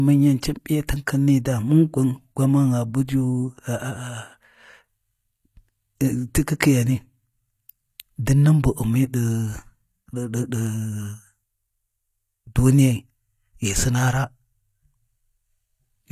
mun yan can P'iyatin khin ni daa, mun gwan gwamani gha buju tikhikhiYani dinnan bu ghi umi ɗi duniyai ghi Sina raa,